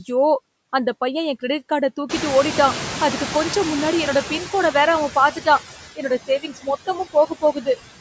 ஐயோ, அந்த பையன் என் கிரெடிட் கார்ட தூக்கிட்டு ஒடிட்டான். அதுக்கு கொஞ்சம் முன்னாடி என்னோட பின் கோட வேற அவன் பார்த்துட்டான். என்னோட சேவிங்ஸ் மொத்தமும் போகப் போகுது.